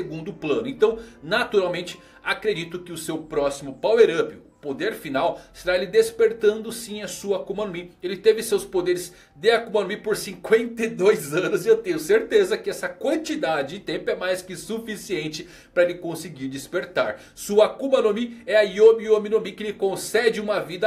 segundo plano. Então naturalmente acredito que o seu próximo power up, poder final será ele despertando sim a sua Akuma no Mi. Ele teve seus poderes de Akuma no Mi por 52 anos e eu tenho certeza que essa quantidade de tempo é mais que suficiente para ele conseguir despertar. Sua Akuma no Mi é a Yomi Yomi no Mi que lhe concede uma vida